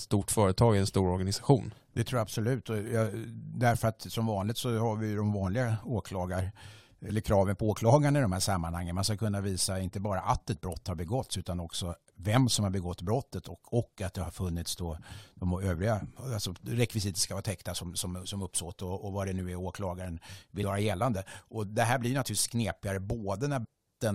stort företag i en stor organisation? Det tror jag absolut. Jag, därför att som vanligt så har vi ju de vanliga åklagare eller kraven på åklagaren i de här sammanhangen. Man ska kunna visa inte bara att ett brott har begåtts utan också vem som har begått brottet och, och att det har funnits då de övriga alltså rekvisiter ska vara täckta som, som, som uppsåt och, och vad det nu är åklagaren vill göra gällande. Och det här blir naturligtvis knepigare både när brotten